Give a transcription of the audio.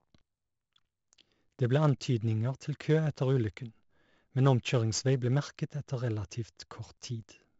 Det ble antydninger til kø etter ulykken, men omkjøringsvei ble merket etter relativt kort tid.